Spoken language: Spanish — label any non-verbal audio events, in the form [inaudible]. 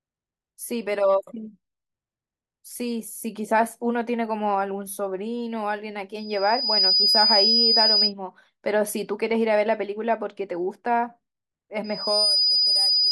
Sí, pero... [laughs] Sí, si quizás uno tiene como algún sobrino o alguien a quien llevar, bueno, quizás ahí da lo mismo, pero si tú quieres ir a ver la película porque te gusta, es mejor esperar